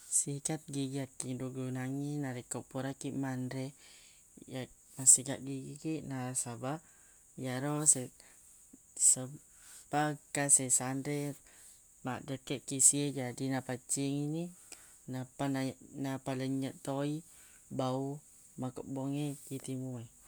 Sikat gigi yakkidugunangngi narekko pura kiq manre yak- massikaq gigi kiq nasabaq yaro se- sompang ka sesa anre maddekkeq ki isi e jadi napaccingi ni nappa nae- napalenynyeq to i bau makebbongnge ki timu e.